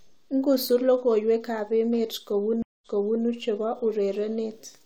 Ngusu logoywekab emet kobunu chebo urerenet